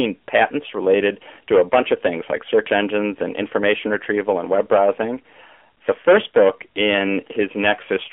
patents related to a bunch of things like search engines and information retrieval and web browsing. The first book in his Nexus